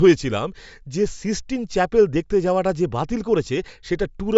হয়েছিলাম যে Sistine Chapel দেখতে যাওয়াটা যে বাতিল করেছে সেটা ট্যুর